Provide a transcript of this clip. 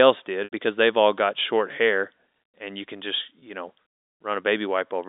else did because they've all got short hair, and you can just you know run a baby wipe over